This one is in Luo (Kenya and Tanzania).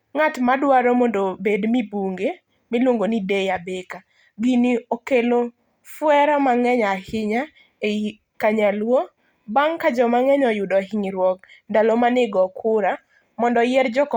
ng'at madwaro mondo obed mibunge miluongo Jeff Abeka. Gini okelo fuere mang'eny ahinya ei Kanyaluo bang' ka jomang'eny oyudo hinyruok ndalo mani go kura, mondo oyier jokombe